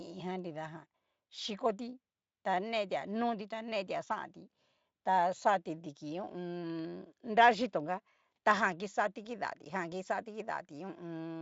mijan nidajan chikoti ta netia noti ta netia xanti, ta xati diki ho o on. nra yitón ká, tajan kixati kidati jan kixati kidatí hu u un.